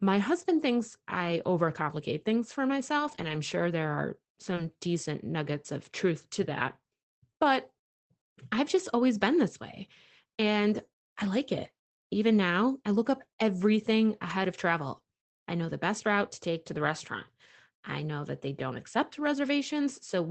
My husband thinks I overcomplicate things for myself, and I'm sure there are some decent nuggets of truth to that. But I've just always been this way, and I like it. Even now, I look up everything ahead of travel. I know the best route to take to the restaurant. I know that they don't accept reservations, so we